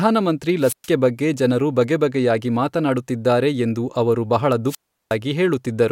ಪ್ರಧಾನಮಂತ್ರಿ ಬಗ್ಗೆ ಜನರು ಬಗೆಬಗೆಯಾಗಿ ಮಾತನಾಡುತ್ತಿದ್ದಾರೆ ಎಂದು ಅವರು ಬಹಳ ಹೇಳುತ್ತಿದ್ದರು,